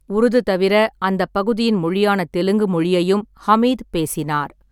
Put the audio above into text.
உருது தவிர, அந்தப் பகுதியின் மொழியான தெலுங்கு மொழியையும் ஹமீத் பேசினார்.